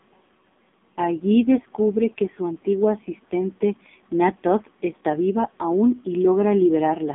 Allí descubre que su antigua asistente Na’Thoth está viva aún y logra liberarla.